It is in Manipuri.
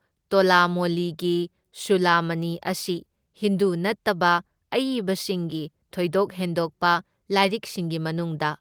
ꯇꯣꯂꯃꯣꯂꯤꯒꯤ ꯁꯨꯂꯃꯅꯤ ꯑꯁꯤ ꯍꯤꯟꯗꯨ ꯅꯠꯇꯕ ꯑꯏꯕꯁꯤꯡꯒꯤ ꯊꯣꯏꯗꯣꯛ ꯍꯦꯟꯗꯣꯛꯄ ꯂꯥꯏꯔꯤꯛꯁꯤꯡꯒꯤ ꯃꯅꯨꯡꯗ